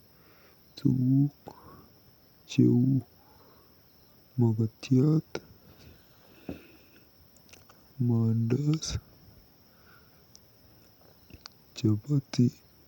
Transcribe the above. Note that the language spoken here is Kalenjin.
tuguk cheu makatiat, mandas, chapati